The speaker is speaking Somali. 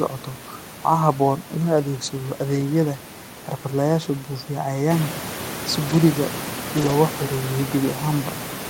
socoto, waxaa habboon in la adeegsado adeegyada xirfadlayaasha buufiya cayayaanka si guriga looga xoreeyo gebi ahaanba.